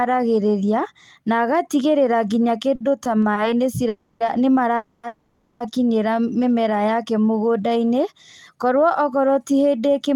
ahatagĩrĩria na agatigĩrĩra nginya kĩndũ ta maĩ nĩ marakinyĩra mĩmera yake mũgũnda-inĩ. Korwo okorwo ti hĩndĩ